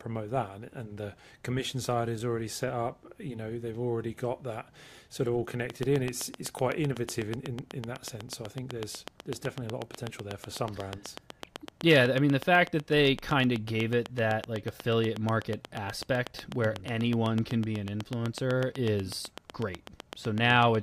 promote that, and, and, the commission side is already set up. You know, they've already got that sort of all connected in. It's it's quite innovative in in, in that sense. So I think there's there's definitely a lot of potential there for some brands. Yeah, I mean the fact that they kind of gave it that like affiliate market aspect where mm. anyone can be an influencer is great. So now it's